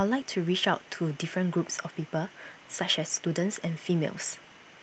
like to reach out to different groups of people such as students and females